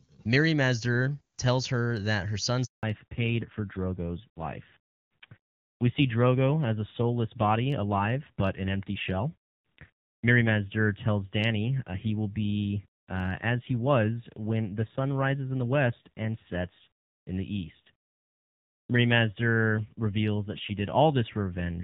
Mm-hmm. Mirri Maz Duur tells her that her son's life paid for Drogo's life. We see Drogo as a soulless body, alive, but an empty shell. Mirri Maz Duur tells Danny uh, he will be uh, as he was when the sun rises in the west and sets in the east. Mirri Maz Duur reveals that she did all this for revenge